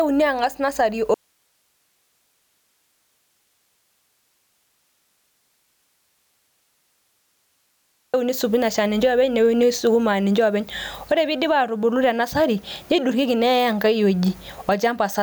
keuni ang'as nursery oo keuni sukuma aa ninche oopeny neuni spinach aa ninche openy ore pee eidip aatubulu te nursery, neidurieki neyae enkae wueji olchampa